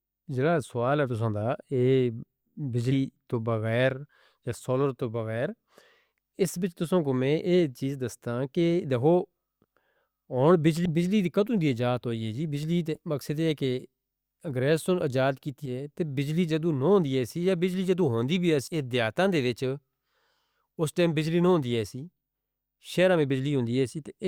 جڑا سوال ہے پچھندا اے بجلی تو بغیر یا سولر تو بغیر اس بچ تسان کو میں اے چیز دسناں کہ دیکھو بجلی دی کتھ ہوندی ہے جاتوئی ہے جی بجلی دا مقصد ہے کہ اگرہ سن اجاد کیتی ہے تے بجلی جدو نو ہوندی ہے سی یا بجلی جدو ہوندی بھی ہے یہ دیاتان دے وچ اس تیں بجلی نو ہوندی ہے سی شہران میں بجلی ہوندی ہے سی تے